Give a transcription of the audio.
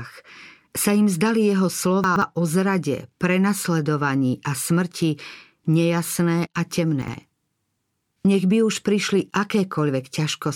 sa im zdali jeho slová o zrade, prenasledovaní a smrti nejasné a temné. Nech by už prišli akékoľvek ťažkosti.